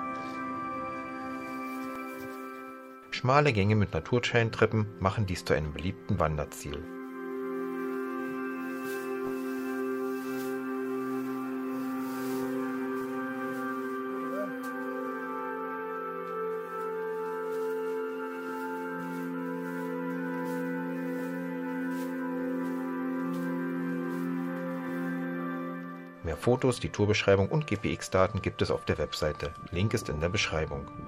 Schmale Gänge mit Natursteintreppen machen dies zu einem beliebten Wanderziel. Mehr Fotos, die Tourbeschreibung und GPX-Daten gibt es auf der Webseite. Link ist in der Beschreibung.